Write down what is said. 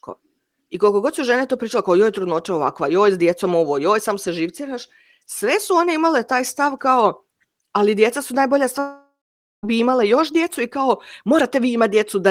i koliko god su žene to pričale kao joj trudnoća ovakva, joj s djecom ovo, joj sam se živciraš, sve su one imale taj stav kao ali djeca su najbolja stvar. bi imala još djecu i kao morate vi imati djecu da